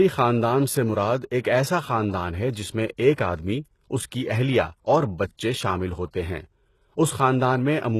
خاندان سے مراد ایک ایسا خاندان ہے جس میں ایک آدمی، اس کی اہلیہ اور بچے شامل ہوتے ہیں۔ اس خاندان میں